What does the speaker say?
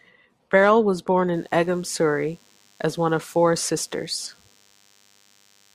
Beryl was born in Egham, Surrey, as one of four sisters.